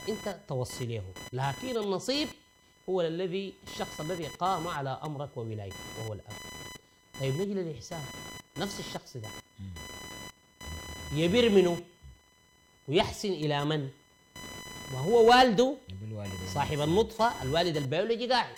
فانت توصي لكن النصيب هو الذي الشخص الذي قام على امرك وولايتك وهو الاب طيب نجي للاحسان نفس الشخص ده يعني يبر منه ويحسن الى من وهو والده صاحب النطفه الوالد البيولوجي قاعد